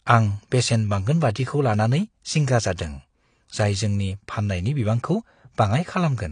आं बेसेन बांगोनबादिखौ लानानै जिंगा जादों, जाय जोंनि फाननायनि बिबांखौ बाङाइ खालामगोन।